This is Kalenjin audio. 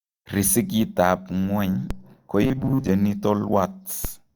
Riskitab ng'weny koibu genital warts